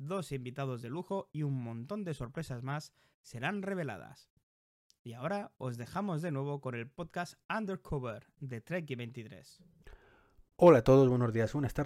Dos invitados de lujo y un montón de sorpresas más serán reveladas. Y ahora os dejamos de nuevo con el podcast Undercover de Trek 23. Hola a todos, buenos días, buenas tardes,